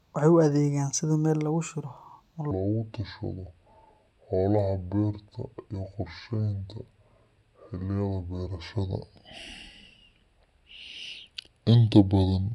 u adeegaan sidii meel lagu shiro ama looga tashado howlaha beerta iyo qorsheynta xilliyada beerashada. Inta badan,